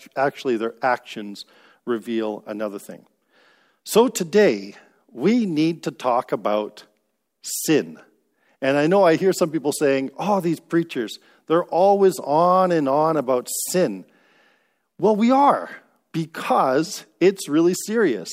actually their actions reveal another thing. So today, we need to talk about sin. And I know I hear some people saying, oh, these preachers, they're always on and on about sin. Well, we are because it's really serious